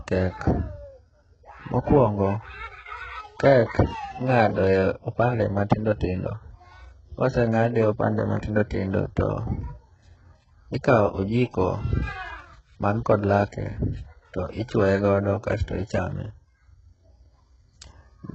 kek. Mokuongo kek ing'ado e opande matindo tindo. Koseng'ade opande matindo tindo to ikaw ojiko man kod lake to ichuoe godo kast ichame.